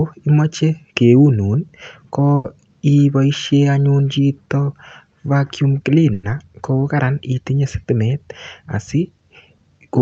imoche keunun kot iboisie anyun chito vacuum cleaner ko kararan itinye sitimet asi